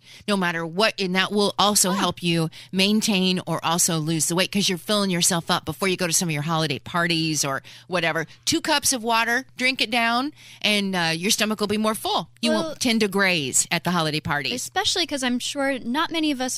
no matter what. And that will also help you maintain or also lose the weight because you're filling yourself up before you go to some of your holiday parties or whatever. Two cups of water, drink it down, and uh, your stomach will be more full. You well, won't tend to graze at the holiday parties. Especially because I'm sure not many of us